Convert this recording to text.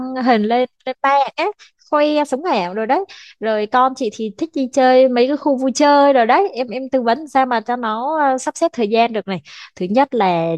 hình lên lên mạng ấy khoe sống ảo rồi đấy rồi con chị thì thích đi chơi mấy cái khu vui chơi rồi đấy em em tư vấn sao mà cho nó ờ, sắp xếp thời gian được này thứ nhất là